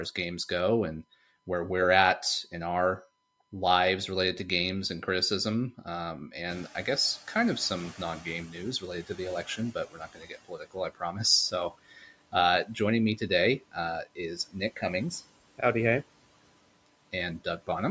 as games go, and where we're at in our lives related to games and criticism, um, and I guess kind of some non game news related to the election, but we're not going to get political, I promise. So, uh, joining me today uh, is Nick Cummings. Howdy, hey. And Doug Bonham.